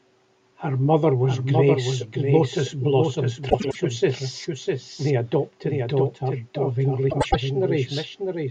Her mother was Grace "Lotus Blossom" Trefusis, the adopted daughter of English missionaries.